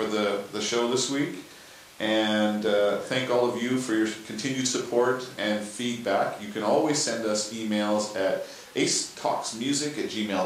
the the show this week, and uh, thank all of you for your continued support and feedback. You can always send us emails at acetalksmusic at